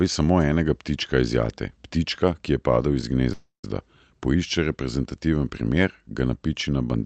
samo enega ptička iz jate, ptička, ki je padel iz gnezda, poišče reprezentativen primer, ga napiči na